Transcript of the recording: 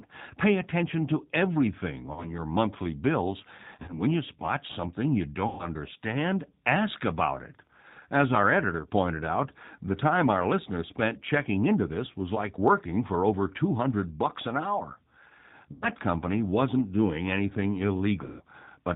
Pay attention to everything your monthly bills, when you spot something you don't understand, ask about it. As our editor pointed out, the time our listener spent checking into this was like working for over 200 bucks an hour. That company wasn't doing anything illegal, but